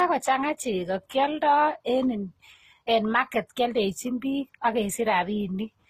yekagochanga chego, kialdo enin, en market kialdechin biik ak kesich rapinik.